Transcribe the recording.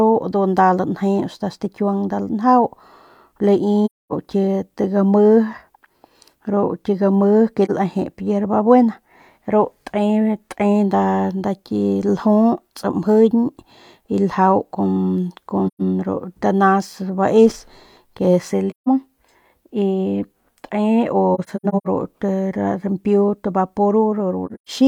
ru ndu nda lanjeuts nda stakiuang nda lanjau lai kit gami ru ke lejep yerbabuena ru te nda ki ljuts mjiñ ljau kun kun ru danas baes que es el limon y te o si no ru rampiu de ru baporu o ru raxi